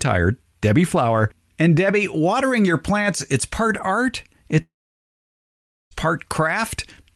retired, Debbie Flower. And Debbie, watering your plants, it's part art, it's part craft,